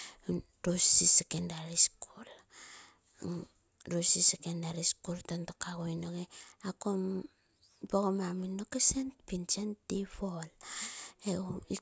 lusis secondary school. Lusis secondary school ton tokagui noge ako pogoma min noke saint vincent t paul